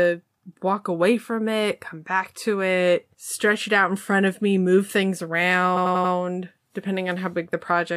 walk away from it, come back to it, stretch it out in front of me, move things around, depending on how big the project